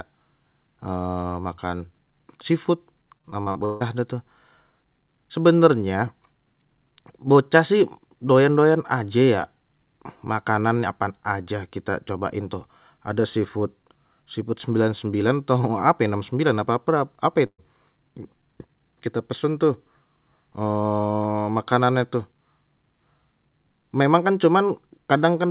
uh makan seafood sama bocah tuh, sebenarnya bocah sih doyan doyan aje ya makanan apaan aja kita cobain tuh ada seafood, seafood sembilan sembilan tau ape enem sembilan ape ape itu kita pesen tuh uh makanane tuh memang kan cuman kadang kan